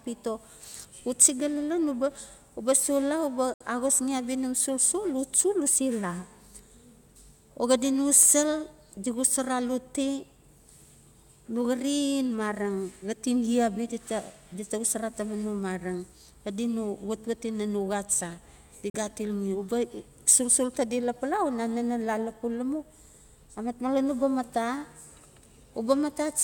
pitpit o u chiga lalan uba, uba sol la uba axosxi abia num solsol u chu u se la. O xadi no sel di xosora aloti no xarin mareng xating ye abia dita, dita xosora taman no mareng xadi nowatewat ina no xat cha di ga atilxi no. uba solsol tade lapala una nenen la lapula mu amatmalan uba mata uba mata